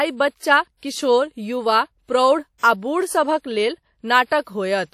आइ बच्चा, किशोर, युवा, प्रौढ़ आ बूढ़ सभक लेल नाटक होयत।